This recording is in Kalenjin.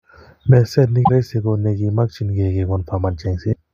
Meset nekiruisi konekimokyin kee kekonfamen cheng'seet